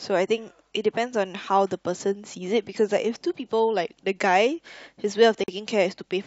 so I think it depends on how the person sees it because like if two people like the guy his way of taking care is to pay for